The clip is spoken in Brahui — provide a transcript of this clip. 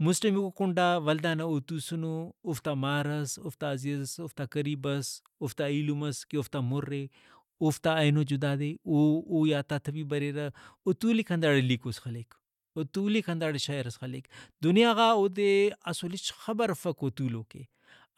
مُسٹمیکو کنڈا ولدانا او توسنو اوفتا مار ئس اوفتا عزیز ئس اوفتا قریب ئس اوفتا ایلم ئس کہ اوفتان مُر اے اوفتا اینو جدا دے او اویاتاتہ بھی بریرہ او تولک ہنداڑے لیکوس خلیک او تولک ہنداڑے شیئر ئس خلیک دنیا غا اودے اسل ہچ خبر افک او تولوکے